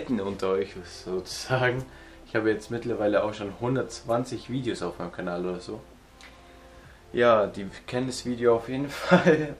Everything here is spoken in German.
unter euch sozusagen. Ich habe jetzt mittlerweile auch schon 120 Videos auf meinem Kanal oder so. Ja, die kennen das Video auf jeden Fall,